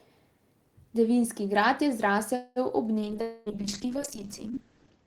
Devinski grad je zrasel ob nekdaj ribiški vasici.